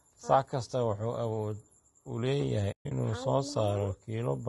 Sac kastaa wuxuu awood u leeyahay inuu soo saaro kiilo